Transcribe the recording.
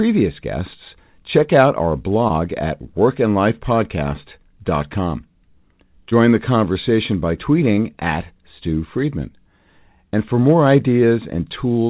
previous guests, check out our blog at workandlifepodcast.com. Join the conversation by tweeting at Stew Friedman. And for more ideas and tools